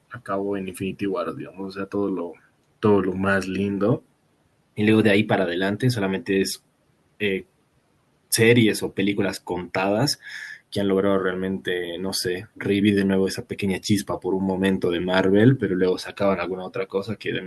acabó en Infinity War, digamos, o sea, todo lo, todo lo más lindo. Y luego de ahí para adelante solamente es... eh, series o películas contadas que han logrado realmente, no sé, revivir de nuevo esa pequeña chispa por un momento de Marvel, pero luego sacaban alguna otra cosa que de